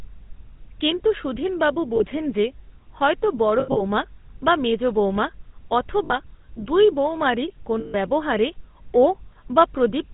কিন্তু সুধীনবাবু বোঝেন যে, হয়তো বড় বৌমা বা মেজ বৌমা, অথবা দুই বৌমারই কোনো ব্যবহারে, ও, বা প্রদীপ